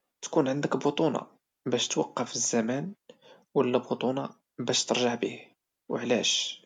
تكون عندك بوطونة باش توقف الزمان ولا بوطونة باش ترجع بيه وعلاش؟